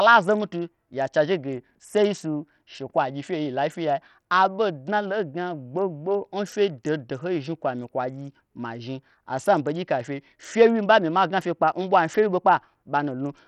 akala zomitu yachi ajege sai nsu shekwoyia gyifye n yi n laifyiyai. Aɓo dnalo n gna gbogbo n fye doho doho yi zhni kwa mi kwagyi mazhni asambegyika n fyei fye wyi n mi ɓa myi ma gnafye fyewyi ɓo kpa oba nunu;